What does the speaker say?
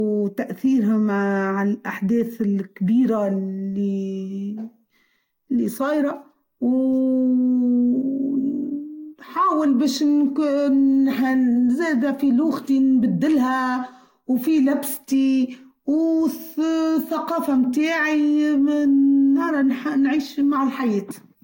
وتأثيرهم على الأحداث الكبيرة اللي صايرة ونحاول باش نزيد في لوغتي نبدلها وفي لبستي والثقافة متاعي نعيش مع الحياة.